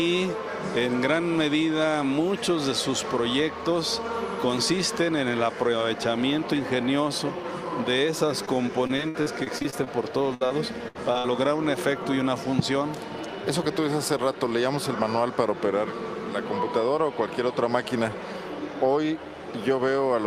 y en gran medida muchos de sus proyectos consisten en el aprovechamiento ingenioso de esas componentes que existen por todos lados para lograr un efecto y una función. Eso que tú dices hace rato, leíamos el manual para operar la computadora o cualquier otra máquina. Hoy yo veo a